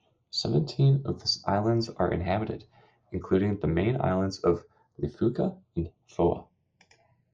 Seventeen of the islands are inhabited, including the main islands of Lifuka and Foa.